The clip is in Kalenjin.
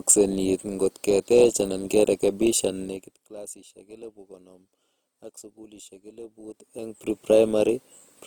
Ooksei niit ngot keteech anan kerekebishan nekit clasishek elebu konom ak sukulishek elebut eng Pre-primary,